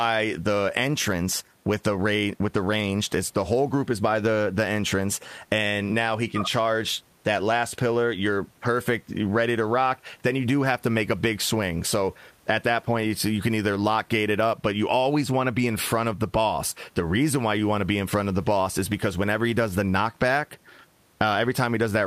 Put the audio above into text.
by the entrance with the ra- with the ranged. It's the whole group is by the the entrance, and now he can charge that last pillar. You're perfect, you're ready to rock. Then you do have to make a big swing. So at that point, you can either lock gate it up, but you always want to be in front of the boss. The reason why you want to be in front of the boss is because whenever he does the knockback, uh, every time he does that